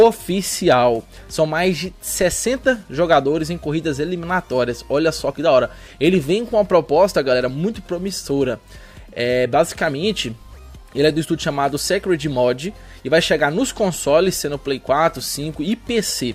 oficial. São mais de 60 jogadores em corridas eliminatórias. Olha só que da hora. Ele vem com uma proposta, galera, muito promissora. É, basicamente, ele é do estúdio chamado Sacred Mod e vai chegar nos consoles, sendo Play 4, 5 e PC.